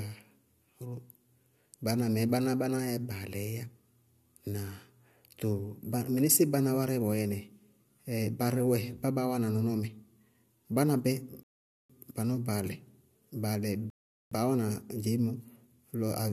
Báná mɛɛ báná yɛ baalɛɛ yá. Ŋnáa? Too bá mɩnɩsɩɩ báná wárɩ bɔɔyɛ nɩ, barɩ wɛ bá baá wáana nɔnɔɔ mɛ, báná bɛ, ba nɔɔ baalɛ, baalɛ baá wáana dzeémɔ lɔ awe